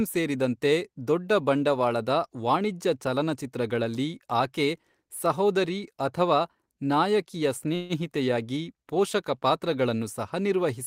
ಸೇರಿದಂತೆ ದೊಡ್ಡ ಬಂಡವಾಳದ ವಾಣಿಜ್ಯ ಚಲನಚಿತ್ರಗಳಲ್ಲಿ ಆಕೆ ಸಹೋದರಿ ಅಥವಾ ನಾಯಕಿಯ ಸ್ನೇಹಿತೆಯಾಗಿ ಪೋಷಕ ಪಾತ್ರಗಳನ್ನು ಸಹ